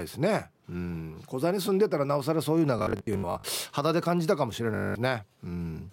いですね。うん小座に住んでたらなおさらそういう流れっていうのは肌で感じたかもしれなね。うん